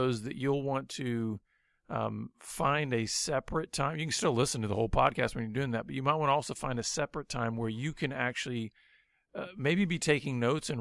those that you'll want to um, find a separate time. You can still listen to the whole podcast when you're doing that, but you might want to also find a separate time where you can actually uh, maybe be taking notes and